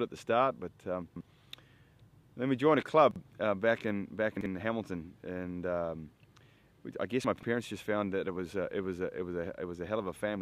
at the start. But um, then we joined a club uh, back in back in Hamilton, and um, I guess my parents just found that it was a, it was a, it was a, it was a hell of a family